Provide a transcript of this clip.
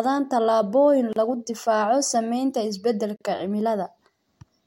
qaadaan tallaabooyin lagu difaaco saamaynta isbedelka cimilada.